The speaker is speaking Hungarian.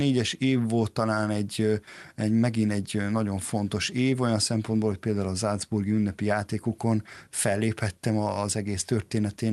év volt talán egy, egy, megint egy nagyon fontos év, olyan szempontból, hogy például a Salzburgi ünnepi játékokon felléphettem az egész történetének